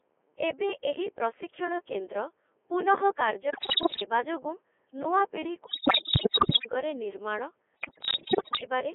ଏବେ ଏହି ପ୍ରଶିକ୍ଷଣ କେନ୍ଦ୍ର ପୁନଃକାର୍ଯ୍ୟକ୍ଷମ ହେବାଯୋଗୁଁ ନୂଆ ପିଢ଼ିକୁ ଆଧୁନିକ ଢଙ୍ଗରେ ନିର୍ମାଣ, କାର୍ଯ୍ୟ କରିବାରେ,